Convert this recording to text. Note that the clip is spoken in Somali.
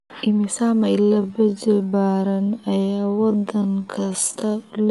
Immisa mayl laba jibaaran ayaa waddan kastaa